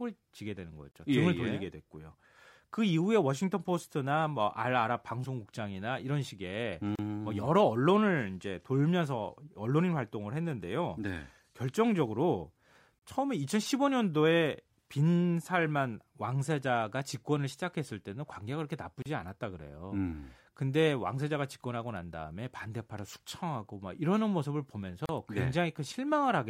지게 되는 거죠. 예, 등을 예, 돌리게 됐고요. 그 이후에 워싱턴 포스트나 뭐 알아랍 방송국장이나 이런 식의 음. 뭐 여러 언론을 이제 돌면서 언론인 활동을 했는데요. 네. 결정적으로 처음에 2015년도에 빈 살만 왕세자가 집권을 시작했을 때는 관계가 그렇게 나쁘지 않았다 그래요. 음. 근데 왕세자가 집권하고 난 다음에 반대파를 숙청하고 막 이러는 모습을 보면서 네. 굉장히 네. 큰 실망을 하게